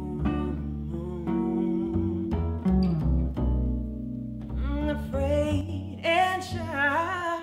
I'm afraid and shy,